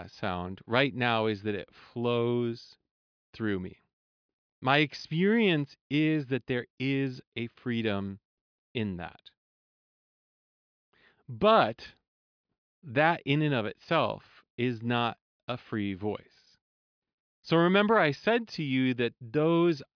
sound right now is that it flows through me. My experience is that there is a freedom in that. But that, in and of itself, is not a free voice. So remember, I said to you that those